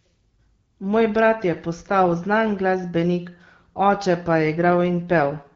Moj brat je postal znan glasbenik, oče pa je igral in pel.